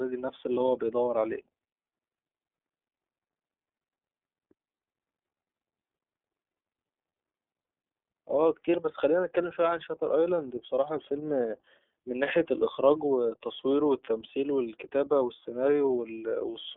النفسي اللي هو بيدور عليه اه كتير بس خلينا نتكلم شوية عن شاتر ايلاند بصراحة الفيلم من ناحية الإخراج والتصوير والتمثيل والكتابة والسيناريو وال- والصوت